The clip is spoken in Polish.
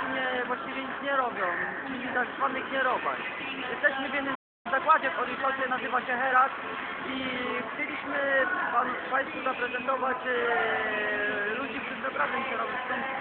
w właściwie nic nie robią, czyli tak zwanych nierobań. Jesteśmy w jednym zakładzie w Oriszocie, nazywa się Herat i chcieliśmy Państwu zaprezentować e, ludzi, którzy naprawdę nie robią, są